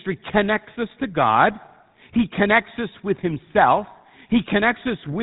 connects us to God, he connects us with himself, he connects us with